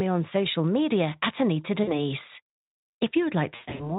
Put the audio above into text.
me on social media at Anita Denise. If you would like to know more